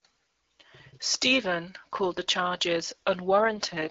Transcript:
Stephen called the charges unwarranted